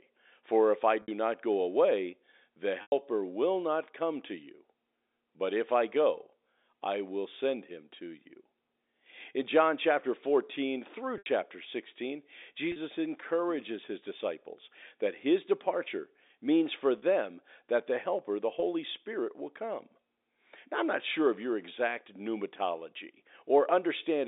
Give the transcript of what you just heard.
For if I do not go away, the Helper will not come to you. But if I go, I will send him to you. In John chapter 14 through chapter 16, Jesus encourages his disciples that his departure means for them that the Helper, the Holy Spirit, will come. Now, I'm not sure of your exact pneumatology or understanding